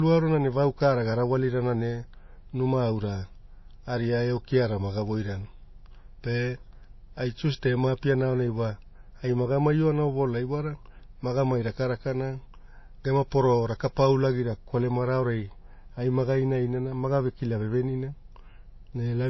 aorana vau kara gerawalirana ne numa aura geria au keia mage voirana. Pe ai tiuste mae apiana wa ai mage maiona ovolai wara mageria rakaraka gema poro raka paia ulagiara kolemana aorai. Ai mage inainana mage kila vevenina ne